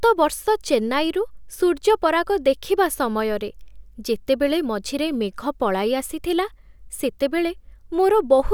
ବର୍ଷ ଚେନ୍ନାଇରୁ ସୂର୍ଯ୍ୟପରାଗ ଦେଖିବା ସମୟରେ ଯେତେବେଳେ ମଝିରେ ମେଘ ପଳାଇଆସିଥିଲା, ସେତେବେଳେ ମୋର